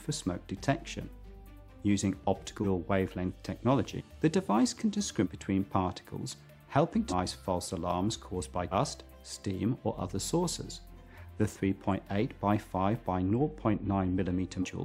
for smoke detection. Using optical dual wavelength technology, the device can discriminate between particles, helping minimize false alarms caused by dust, steam, or other sources. The 3.8 by 5 by 0.9 mm module